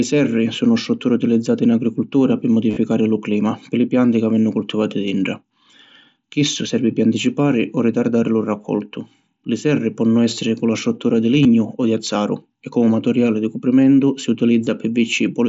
serri sunnu strutturi utilizzati in agricultura pi modificari lu clima pi li pianti ca vennu cultivati dintra. Chissu servi pi anticipari o ritardari lu raccoltu. Li serri ponnu essiri cu la struttura di lignu o di azzaru e comu materiali di cuprimentu si utilizza PVC,